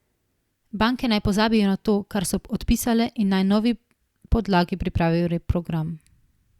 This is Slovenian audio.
Banke naj pozabijo na to, kar so odpisale in naj na novi podlagi pripravijo reprogram.